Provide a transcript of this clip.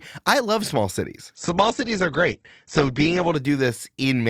I love small cities. Small cities are great. So being able to do this in